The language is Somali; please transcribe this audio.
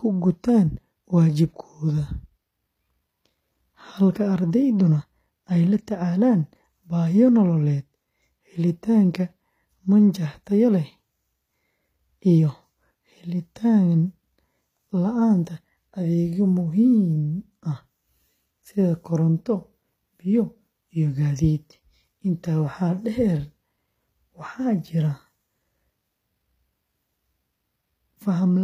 gutaan waajibaadkooda, halka ardayduna ay la tacaalaan baahiyo nololeed, helitaanka manhaj tayo leh, iyo helitaan la’aanta adeegyo muhiim ah sida koronto, biyo, iyo gaadiid; intaa waxaa dheer, waxaa jirta faham la’aan.